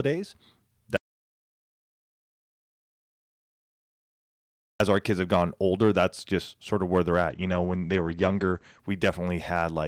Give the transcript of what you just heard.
holidays that's as our kids have gone older, that's just sort of where they're at. You know, when they were younger, we definitely had like,